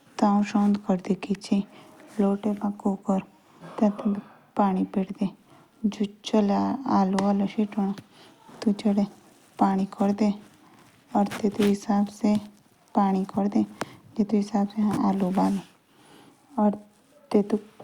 पहले शॉन्ड पीडी दो क्रनो। ते आउ तेंदो पानी परदे। जिस हिसाब से पानी खराब, जिस हिसाब से आलू होल।